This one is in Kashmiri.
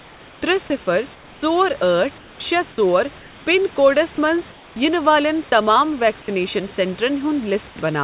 ترٛےٚ صِفَر ژور ٲٹھ شےٚ ژور پِن کوڈس منٛز یِنہٕ والؠن تمام وؠکسِنیشن سؠنٹَرَن ہنٛد لِسٹ بنٲیو